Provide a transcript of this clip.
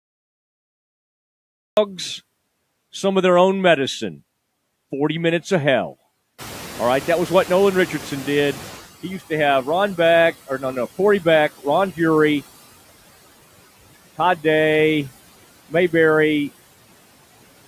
hogs some of their own medicine. 40 minutes of hell. All right, that was what Nolan Richardson did. He used to have Ron Beck, or no, no, Corey Beck, Ron Huery, Todd Day, Mayberry.